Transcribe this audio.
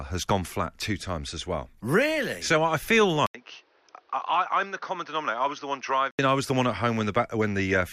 has gone flat two times as well. Really? So I feel like I, am the common denominator. I was the one driving. I was the one at home when the ba- when the uh,